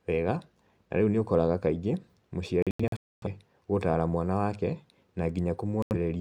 wega. Na rĩu nĩ ũkoraga kaingĩ, mũciari nĩ abatiĩ gũtara mwana wake, na nginya kũmuonereria,